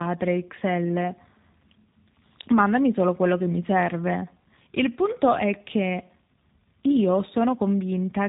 a 3 XL, mandami solo quello che mi serve. Il punto è che io sono convinta